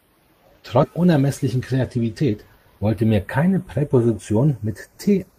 Trotz unermesslichen Kreativität wollte mir keine Präposition mit T